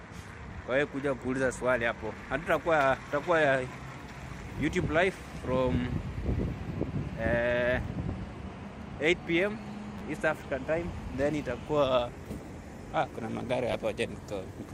kwa hiyo kuja kuuliza swali hapo. Hatutakuwa tutakuwa YouTube live from uh, 8 pm East African time then itakuwa ah, kuna magari hapa, wacha